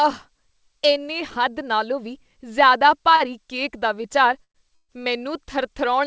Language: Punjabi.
ਆਹ, ਇੰਨੇ ਹੱਦ ਨਾਲੋਂ ਵੀ ਜ਼ਿਆਦਾ ਭਾਰੀ ਕੇਕ ਦਾ ਵਿਚਾਰ ਮੈਨੂੰ ਥਰਥਰਾਉਣ